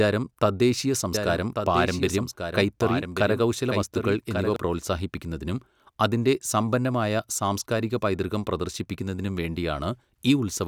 തദ്ദേശീയ സംസ്കാരം, പാരമ്പര്യം, കൈത്തറി, കരകൗശല വസ്തുക്കൾ എന്നിവ പ്രോത്സാഹിപ്പിക്കുന്നതിനും അതിന്റെ സമ്പന്നമായ സാംസ്കാരിക പൈതൃകം പ്രദർശിപ്പിക്കുന്നതിനും വേണ്ടിയാണ് ഈ ഉത്സവം